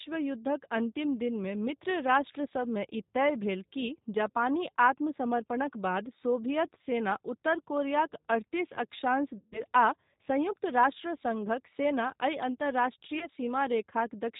विश्वयुद्धक अन्तिम दिनमे मित्र राष्ट्रसभमे ई तय भेल की जापानी आत्म समर्पणक बाद सोभियत सेना उत्तर कोरियाक अठतीस अक्षांश आ संयुक्त राष्ट्र सङ्घक सेना एहि अन्तर्राष्ट्रिय सीमारेखाक